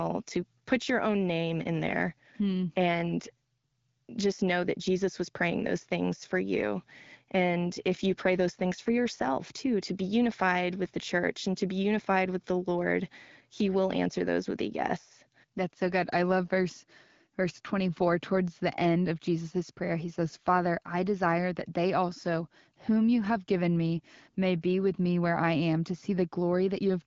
to put your own name in there mm. and just know that Jesus was praying those things for you. And if you pray those things for yourself too, to be unified with the church and to be unified with the Lord, He will answer those with a yes. That's so good. I love verse verse 24 towards the end of Jesus' prayer he says father i desire that they also whom you have given me may be with me where i am to see the glory that you have